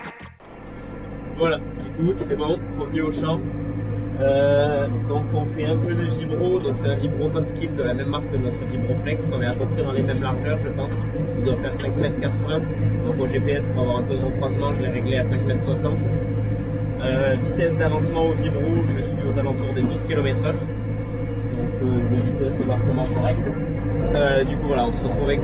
c'est bon, revenu au champ. Euh, donc on fait un peu de vibro, donc c'est un vibro skill de la même marque que notre vibroflex, on est à peu près dans les mêmes largeurs je pense, On doit faire 5m80, donc au GPS pour avoir un peu de recroisement je l'ai réglé à 5m60. Euh, vitesse d'avancement au vibro, je suis aux alentours des 12 km h donc euh, une vitesse largement correcte. Euh, du coup voilà, on se retrouve